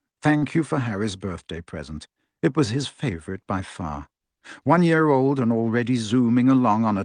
Thank you for Harry's birthday present. It was his favorite by far. One year old and already zooming along on a